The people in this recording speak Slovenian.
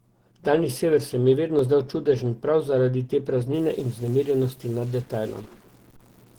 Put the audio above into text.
Daljni sever se mi je vedno zdel čudežen prav zaradi te praznine in vznemirjenosti nad detajlom.